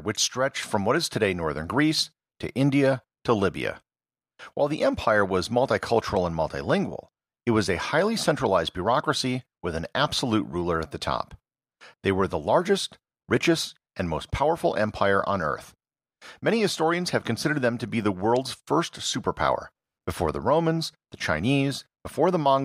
which stretched from what is today northern Greece to India to Libya. While the empire was multicultural and multilingual, it was a highly centralized bureaucracy with an absolute ruler at the top. They were the largest, richest, and most powerful empire on Earth. Many historians have considered them to be the world's first superpower, before the Romans, the Chinese, before the Mongols,